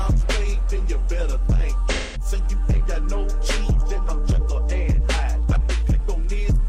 I'm straight, then you better think.